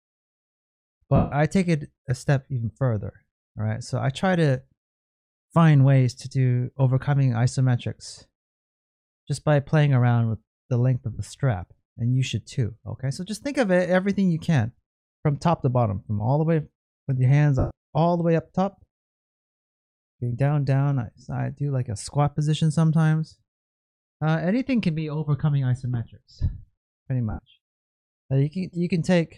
But I take it a step even further. All right. So I try to find ways to do overcoming isometrics just by playing around with the length of the strap, and you should too. Okay, so just think of it, everything you can from top to bottom, from all the way with your hands all the way up top, getting down, down. I, I do like a squat position sometimes. Uh, anything can be overcoming isometrics, pretty much. Uh, you can you can take